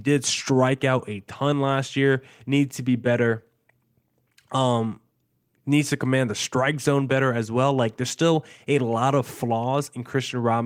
did strike out a ton last year, needs to be better. Um, needs to command the strike zone better as well. Like there's still a lot of flaws in Kristian